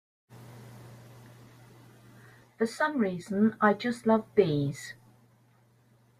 For some reason I just love bees.